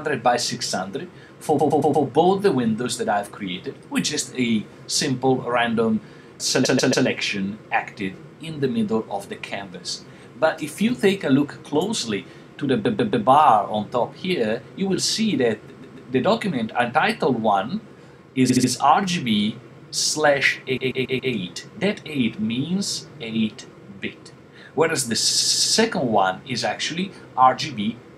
by 600, for both the windows that I've created, with just a simple random selection active in the middle of the canvas. But if you take a look closely to the bar on top here, you will see that the document entitled one is RGB slash 8. That 8 means 8 bit. Whereas the second one is actually RGB